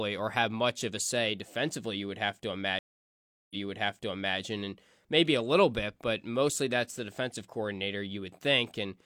or have much of a say defensively, you would have to imagine. And maybe a little bit, but mostly that's the defensive coordinator you would think, and